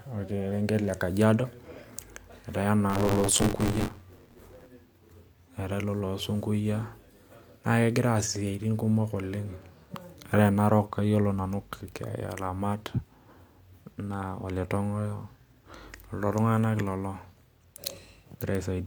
le kajiado etii na loloo Sunkuyia nakengira aas esiai sapuk oleng' ore tenarok na kayiolo Aramat, Tongoyo lolotung'anak lolo ogira aisaidia